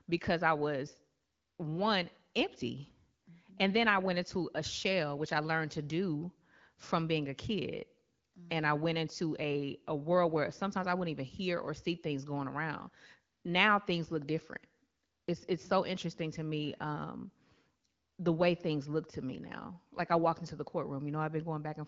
because I was one empty. And then I went into a shell, which I learned to do from being a kid. And I went into a, a world where sometimes I wouldn't even hear or see things going around. Now things look different. It's it's so interesting to me um, the way things look to me now. Like I walked into the courtroom, you know, I've been going back and